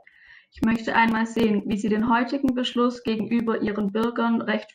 Ich möchte einmal sehen, wie Sie den heutigen Beschluss gegenüber Ihren Bürgern